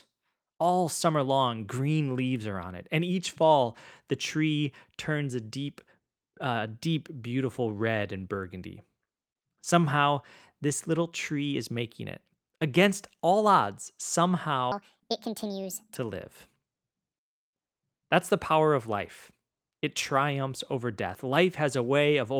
All summer long, green leaves are on it, and each fall the tree turns a deep, uh, deep, beautiful red and burgundy. Somehow, this little tree is making it. Against all odds, somehow it continues to live. That's the power of life. It triumphs over death. Life has a way of